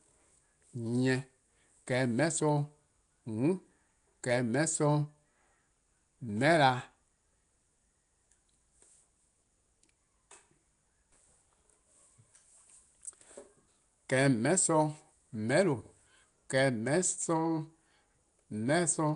nyieh, :kehehn' :meheh' 'sorn :mm', :kehehn' :meheh' 'sorn :meheh'na, :kehehn' :meheh' 'sorn :meheh'lo:, :kehehn' :meheh' 'sorn :meheh''sorn,